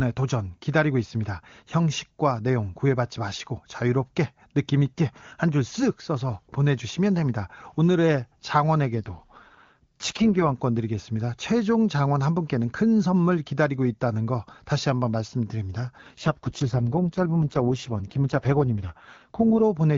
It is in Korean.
도전 기다리고 있습니다. 형식과 내용 구애받지 마시고 자유롭게 느낌 있게 한 줄 쓱 써서 보내주시면 됩니다. 오늘의 장원에게도 치킨 교환권 드리겠습니다. 최종 장원 한 분께는 큰 선물 기다리고 있다는 거 다시 한번 말씀드립니다. 샵 9730 짧은 문자 50원 긴 문자 100원입니다. 콩으로